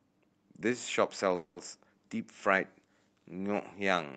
this shop sells Deep Fried Ngoh Hiang